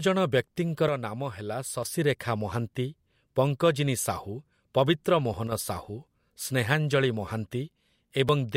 ବ୍ୟକ୍ତିଙ୍କର ନାମ ହେଲା ଶଶିରେଖା ମହାନ୍ତି, ପଙ୍କଜିନୀ ସାହୁ, ପବିତ୍ର ମୋହନ ସାହୁ, ସ୍ନେହାଞ୍ଜଳୀ ମହାନ୍ତି ଏବଂ